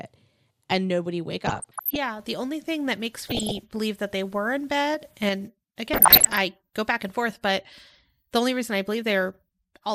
and nobody wake up. Yeah, the only thing that makes me believe that they were in bed, and again, I, I go back and forth, but the only reason I believe they're all